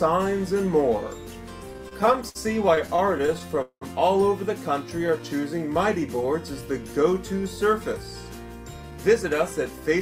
signs, and more. Come see why artists from all over the country are choosing Mighty Boards as the go-to surface. Visit us at